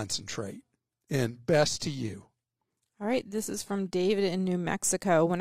concentrate. And best to you. All right, this is from David in New Mexico. When